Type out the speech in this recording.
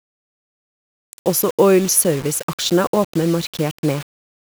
Også oil service-aksjene åpner markert ned.